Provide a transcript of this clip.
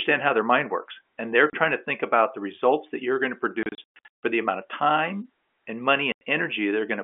understand how their mind works, and they're mm-hmm. trying to think about the results that you're going to produce for the amount of time and money energy they're going to